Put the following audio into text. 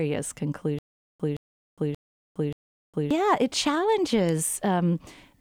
conclusion. yeah, it challenges. Um,